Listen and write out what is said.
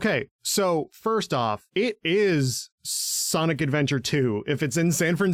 Okay, so first off, it is Sonic Adventure 2 if it's in San